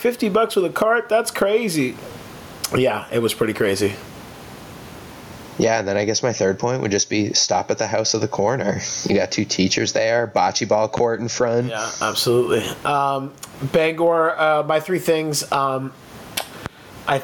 50 bucks with a cart? That's crazy. Yeah, it was pretty crazy. Yeah, and then I guess my third point would just be stop at the house of the corner. You got two teachers there, bocce ball court in front. Yeah, absolutely. Um, Bangor, uh, my three things. Um, I